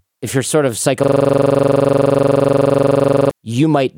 if you're sort of psychologically you might